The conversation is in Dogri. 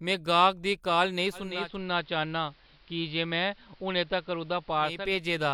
में गाह्‌कै दी काल नेईं सुनना चाह्‌न्नां की जे में हुनै तक्कर उंʼदा पार्सल नेईं भेजे दा